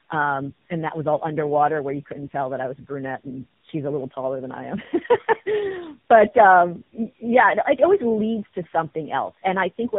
um, and that was all underwater where you couldn't tell that I was a brunette and she's a little taller than I am. but um, yeah, it always leads to something else. And I think what